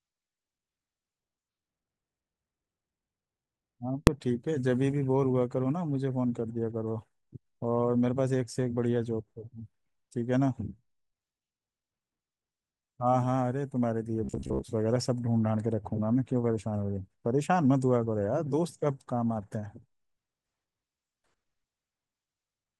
हाँ तो ठीक है जब भी बोर हुआ करो ना मुझे फोन कर दिया करो और मेरे पास एक से एक बढ़िया जोक है ठीक है ना हाँ हाँ अरे तुम्हारे लिए तो जोक्स वगैरह सब ढूंढ ढांड के रखूंगा मैं क्यों परेशान हो रही परेशान मत हुआ करो यार दोस्त कब काम आते हैं